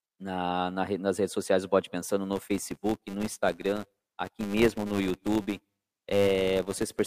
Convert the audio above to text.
na, na, nas redes sociais do Bode Pensando, no Facebook, no Instagram, aqui mesmo no YouTube. É, vocês